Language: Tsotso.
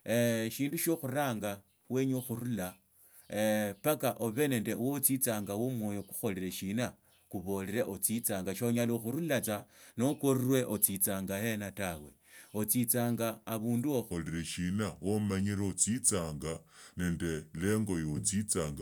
shindu shio khuranga weenya okhutsia paka obe nende wootsitsanga wo omwoyo kukhuriree shina kuburire kutstsanga shoonyala khurura tsa nookoiwe otsitsanga hena ta otsitsanga abandu wo okharire shina waomanyile otstanga nende lengo yo otsitsanga